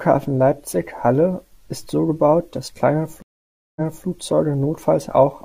Flughafen Leipzig/Halle ist so gebaut, dass kleine Flugzeuge notfalls auch